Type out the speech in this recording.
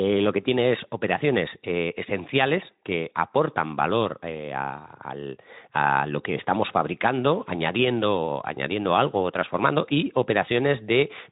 eh, lo que tiene es operaciones eh, esenciales que aportan valor eh, a, lo que estamos fabricando, añadiendo, añadiendo algo o transformando y operaciones de